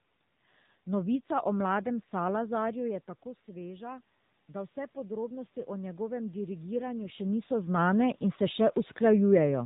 Novica o mladem Salazarju je tako sveža, da vse podrobnosti o njegovem dirigiranju še niso znane in se še usklajujejo.